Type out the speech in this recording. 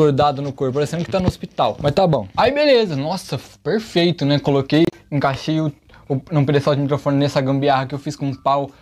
engordado no corpo, parecendo que tá no hospital. Mas tá bom. Aí beleza, nossa, perfeito, né? Coloquei, encaixei o, o, num pedestal de microfone nessa gambiarra que eu fiz com um pau